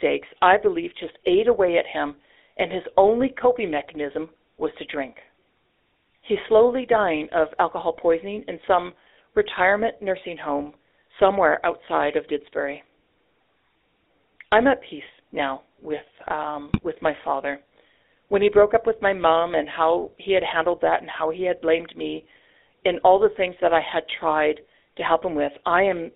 mistakes, I believe, just ate away at him, and his only coping mechanism was to drink. He's slowly dying of alcohol poisoning in some retirement nursing home somewhere outside of Didsbury. I'm at peace now with um, with my father. When he broke up with my mom and how he had handled that and how he had blamed me and all the things that I had tried to help him with, I am